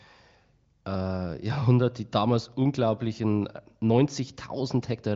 Äh, Jahrhundert die damals unglaublichen 90.000 äh, Hektar